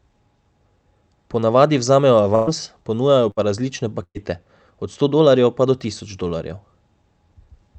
Po navadi vzamejo avans, ponujajo pa različne pakete, od sto dolarjev pa do tisoč dolarjev.